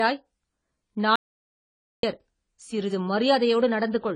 நான் ஆசிரியர், சிறிது மரியாதையோடு நடந்துகொள்!